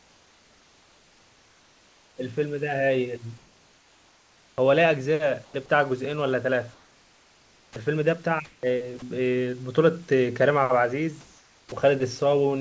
الفيلم ده هايل هو ليه اجزاء ليه بتاع جزئين ولا ثلاثه الفيلم ده بتاع آه، آه، بطوله آه، كريم عبد العزيز وخالد الصاوي ونيلي